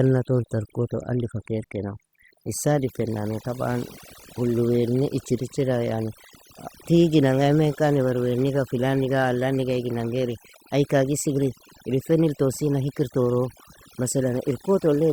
ton tarkoto alifa kairkeno. Isadin fennani taban kullu weani ichir ichira yani, tijinanga emeankani werwea niga filan niga alan niga iginan geari. Ai ika ag isigri, ir in fennil tosiina hikir toroo? Masalana ir koto le